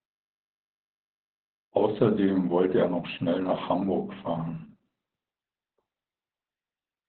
Außerdem wollte er noch schnell nach Hamburg fahren